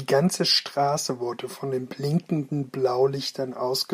ganze Straße wurde von den blinkenden Blaulichtern